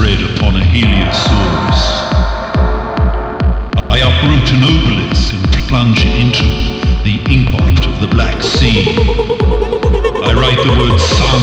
upon a heliosaurus. I uproot an obelisk and plunge into the inkpot of the Black Sea. I write the word sun